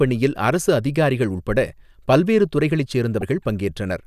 பணியில் அரசு அதிகாரிகள் உள்பட பல்வேறு துறைகளைச் சோ்ந்தவா்கள் பங்கேற்றனா்.